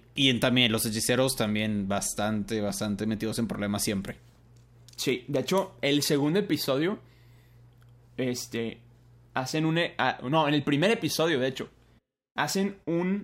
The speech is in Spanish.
Y también los hechiceros también bastante, bastante metidos en problemas siempre. Sí, de hecho, el segundo episodio, este, hacen un... E, ah, no, en el primer episodio, de hecho, hacen un